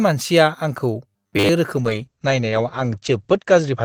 मानसिया आंखौ बे रोखोमै नायनायाव आं जोबोद गाज्रि-फाज्रि